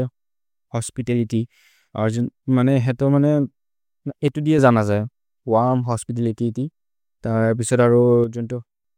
Hospitality Argentine, मने हेतो मने एतुदिअ जन जये, वर्म् होस्पितलित्य् इति, त एपिसोदे अरो जुन्तो।